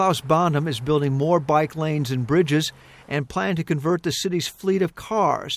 Klaus Bondam is building more bike lanes and bridges and plan to convert the city's fleet of cars